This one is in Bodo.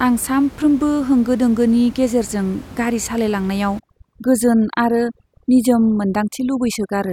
आं सानफ्रोमबो होंगो दोंगोनि गेजेरजों गारि सालायलांनायाव गोजोन आरो निजोम मोनदांथि लुबैसोगारो।